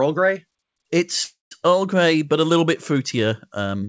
Earl Grey? It's Earl Grey, but a little bit fruitier. Um,